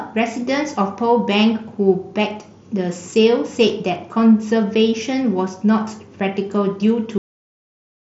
residents of Pearl Bank who backed the sale said that conservation was not practical due to cost